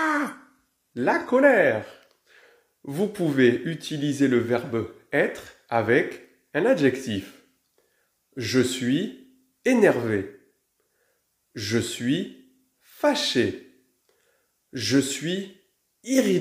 la colère. Vous pouvez utiliser le verbe être avec un adjectif. Je suis énervé. Je suis fâché. Je suis